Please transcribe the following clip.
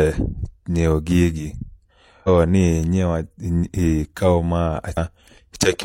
nyiewo gigi moloyo ni inyiew ikaw ma ichak